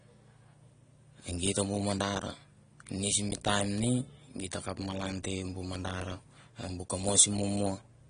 e geit bu mardar ini simi taim nidi takap malan te bu madar o bu kamois mumua.